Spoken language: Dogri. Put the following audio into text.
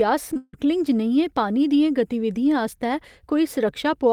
क्या स्नोर्कलिंग जनेहियें पानी दियें गतिविधियें आस्तै कोई सुरक्षा